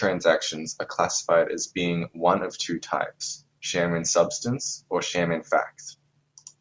transactions are classified as being one of two types, sham-in-substance, or sham-in-fact.